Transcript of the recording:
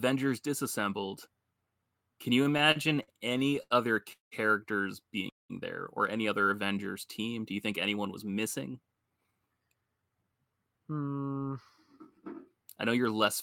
Avengers Disassembled. Can you imagine any other characters being there or any other Avengers team? Do you think anyone was missing? Hmm. I know you're less